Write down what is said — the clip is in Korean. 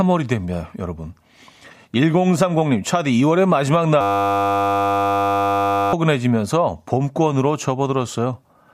3월이 됩니다, 여러분. 1030님, 차디 2월의 마지막 날 포근해지면서 봄권으로 접어들었어요.